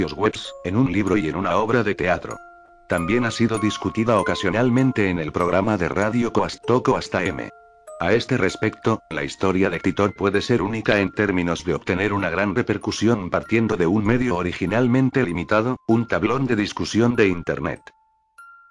web, en un libro y en una obra de teatro. También ha sido discutida ocasionalmente en el programa de radio Coastoco hasta M. A este respecto, la historia de Titor puede ser única en términos de obtener una gran repercusión partiendo de un medio originalmente limitado, un tablón de discusión de Internet.